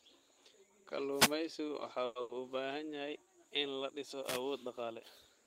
Kalluumaysigu waxa uu u baahan yahay in la dhiso awood dhaqaale.